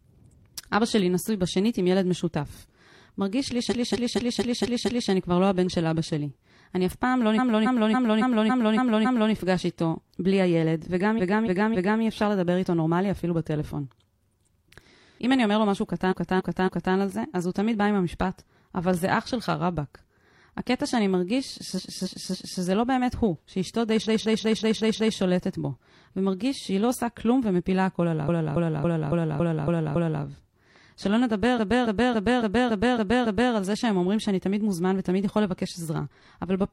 אבא שלי נשוי בשנית עם ילד משותף. מרגיש לי שאני כבר לא הבן של אבא שלי. אני אף פעם לא נפגש איתו בלי הילד, וגם אי אפשר לדבר איתו נורמלי אפילו בטלפון. אם אני אומר לו משהו קטן על זה, אז הוא תמיד בא עם המשפט, אבל זה אח שלך, רבאק. הקטע שאני מרגיש שזה לא באמת הוא, שאשתו די שולטת בו, ומרגיש שהיא לא עושה כלום ומפילה הכל עליו. שלא נדבר על זה שהם אומרים שאני תמיד מוזמן ותמיד יכול לבקש עזרה, אבל